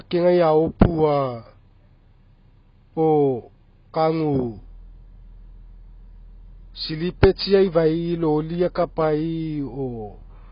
akegai aopua o kagu silitsi aifai loli akapai